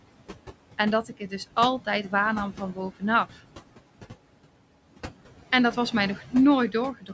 En dat ik het dus altijd waarnam van bovenaf. En dat was mij nog nooit doorgedrongen.